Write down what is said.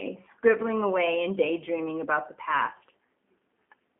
scribbling away and daydreaming about the past.